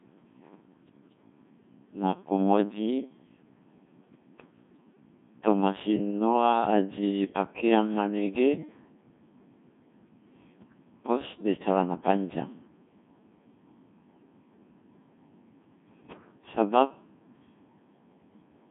Nako ngoji, to ma sinoa aji pakeang manege kos de calana panjang, sabab